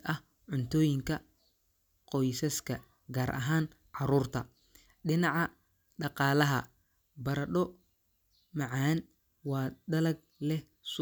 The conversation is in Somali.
ah cuntooyinka qoysaska, gaar ahaan carruurta. Dhinaca dhaqaalaha, baradho macaan waa dalag leh suuq